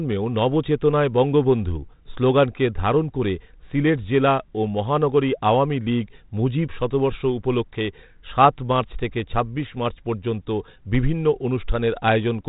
প্রজন্মেও নব চেতনায় বঙ্গবন্ধু’ স্লোাগানকে ধারণ করে সিলেট জেলা ও মহানগরী আওয়ামী লীগ মুজিব শতবর্ষ উপলক্ষে সাত মার্চ থেকে ছাব্বিশ মার্চ পর্যন্ত বিভিন্ন অনুষ্ঠানের আয়োজন